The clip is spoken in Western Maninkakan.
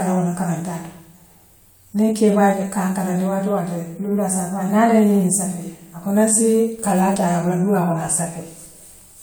karaŋoo na karantaati ňiŋ yee keeba je kaa karandi waatoo waati luŋdoo assaa faaye naanaŋ yee ňiŋ saferŋee ako na'assii karaŋ ke ayaa naa safeyee